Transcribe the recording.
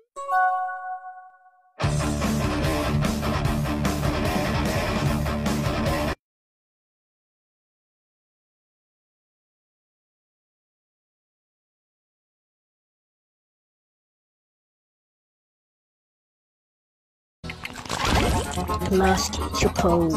must suppose.